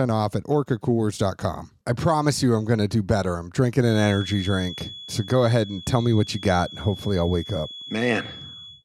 off at orcacoolers.com. I promise you I'm going to do better. I'm drinking an energy drink. So go ahead and tell me what you got, and hopefully I'll wake up. Man,